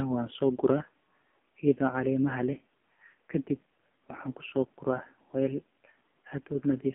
so guraa gedaa calemaha leh kadib waxan kuso guraa mel nadifan